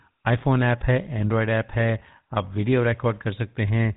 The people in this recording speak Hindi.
आईफोन ऐप है एंड्रॉयड ऐप है आप वीडियो रिकॉर्ड कर सकते हैं